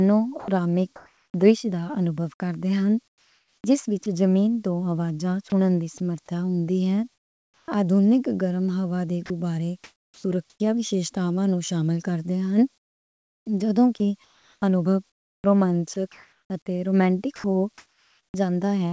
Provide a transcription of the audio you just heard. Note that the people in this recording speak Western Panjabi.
پینورامک دریش دا انبھؤ کردے ہن۔ جس وچ زمین توں آوازاں سنن دی سمرتھا ہوندی ہے۔ ادھنک گرم ہوا دے غبارے سرکھیا وشیشتائیں نوں شامل کردے ہن۔ جدوں کہ انبھؤ رومانچک اتے رومانٹک ہو جاندا ہے۔